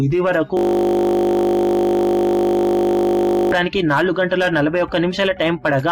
ఇది వరకు చేసుకోవడానికి నాలుగు గంటల నలభై ఒక్క నిమిషాల టైం పడగా